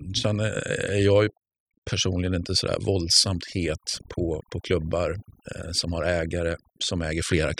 Sen eh, är jag ju personligen inte sådär våldsamt het på, på klubbar eh, som har ägare som äger flera